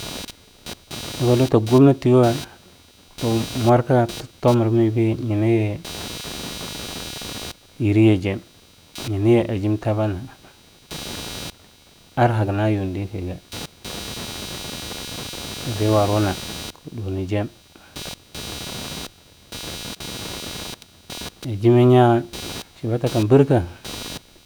hagen yirahh a momnin ga nyina'eenbe kaduta Gomba tiwe en mwarka a tomramibe nyinaye yirahyajem nyinaye ajimta bana arhaganayundikge ajimta bana arhanayundikge, bi'awarwuna? dunijem kim'anya gugthe kambirkai.